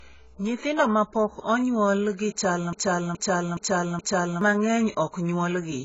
Nyithindo mapok onyuol gi chal mang'eny ok nyuolgi.